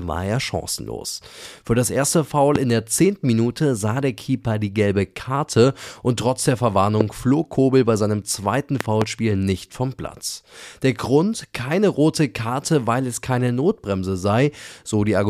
war er chancenlos. Für das erste Foul in der zehnten Minute sah der Keeper die gelbe Karte und trotz der Verwarnung flog Kobel bei seinem zweiten Foulspiel nicht vom Platz. Der Grund, keine rote Karte, weil es keine Notbremse sei, so die